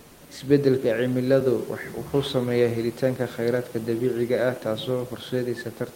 Isbeddelka cimiladu wuxuu saameeyaa helitaanka kheyraadka dabiiciga ah, taasoo horseedaysa